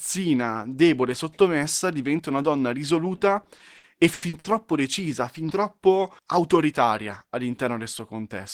ragazzina debole e sottomessa diventa una donna risoluta e fin troppo decisa, fin troppo autoritaria all'interno del suo contesto.